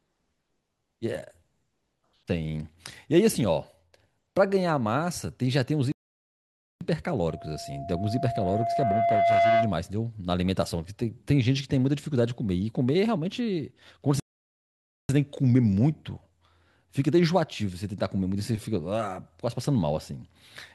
E é, tem. E aí, assim, ó. Pra ganhar massa, tem, já tem uns hipercalóricos, assim. Tem alguns hipercalóricos que é bom, pra, te ajuda demais, entendeu? Na alimentação. Que tem, tem gente que tem muita dificuldade de comer. E comer é realmente, quando você tem que comer muito, fica até enjoativo. Você tentar comer muito, você fica ah, quase passando mal, assim.